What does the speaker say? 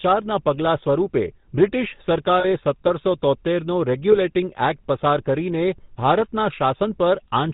ભ્રષ્ટાચારના પગલા સ્વરુપે, બ્રિટિશ સરકારે સત્તરસો તોત્તેરનો રેગ્યુલેટિંગ એક્ટ પસાર કરીને ભારતના શાસન પર